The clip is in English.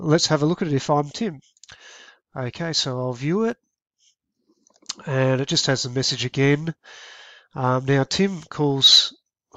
let's have a look at it if I'm Tim. Okay, so I'll view it. And it just has the message again. Um, now, Tim calls